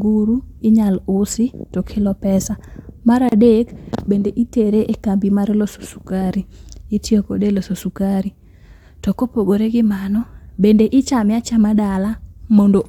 nguru, inyal usi tokelo pesa. Mar adek bende itere ekambi mar loso sukari, itiyo kode eloso sukari. Tokopogore gi mano, bende ichame achama dala mondo